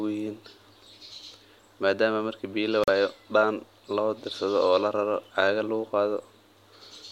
yihiin madama biyaha lagu